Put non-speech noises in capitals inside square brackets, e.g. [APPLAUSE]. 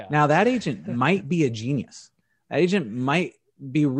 Now that agent [LAUGHS] might be a genius. That agent might be